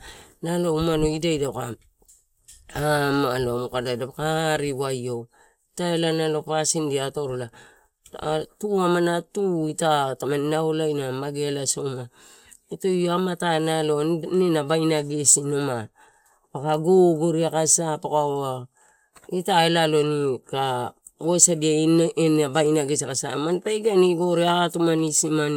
nalo unado idai dapaka amaloa mukada, dapa ariwaio ita ania pasindia atorola. Amana u ita tamani naulaina mageala soma itoi amatai ine na baina gesi numa paka gogore aka sapakaua. Ita aloni ka uasadia ine na baina gesi, akasa mampa idani gore atumani isimani.